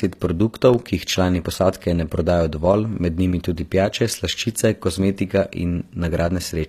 deset produktov, ki jih člani posadke ne prodajo dovolj, med njimi tudi pijače, slaščice, kozmetika in nagradne